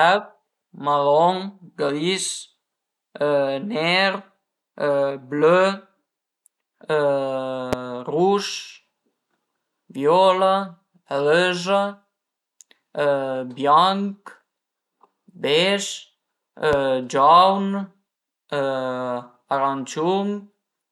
Vert, maron, gris, ner, blö rus, viola, röza, bianch, beige, giaun aranciun,